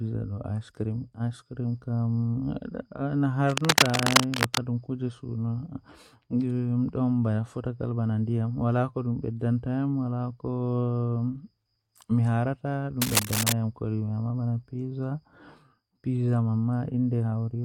jangugo mathmatics Ko sabu ngoodi e ɗum, yimɓe foti waawi sosde ɗum, e tawti laawol e nder caɗeele. Mathematics nafa koo fiyaama e nder